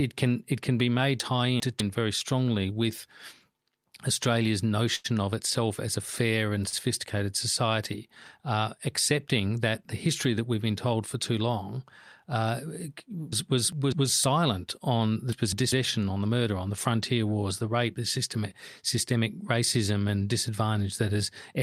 it can it can be made to tie in very strongly with Australia's notion of itself as a fair and sophisticated society, uh, accepting that the history that we've been told for too long uh, was was was silent on the dispossession, on the murder, on the frontier wars, the rape, the systemic systemic racism and disadvantage that has